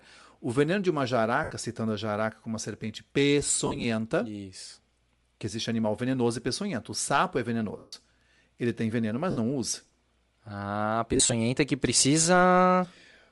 O veneno de uma jaraca, citando a jaraca como uma serpente peçonhenta. Isso. Que existe animal venenoso e peçonhento. O sapo é venenoso. Ele tem veneno, mas não usa. Ah, peçonhenta que precisa.